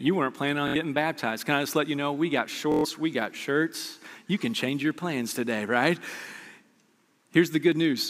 you weren't planning on getting baptized. Can I just let you know, we got shorts, we got shirts. You can change your plans today, right? Here's the good news